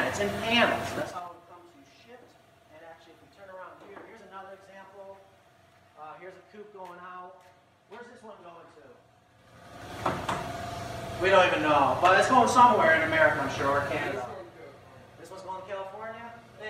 it's in panels. That's how it comes to shipped. And actually, if we turn around here, here's another example. Uh, here's a coop going out. Where's this one going to? We don't even know. But it's going somewhere in America, I'm sure, or Canada. This one's going to California? Thank